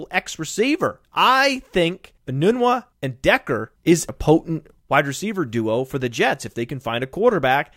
X receiver. I think Nunwa and Decker is a potent wide receiver duo for the Jets if they can find a quarterback.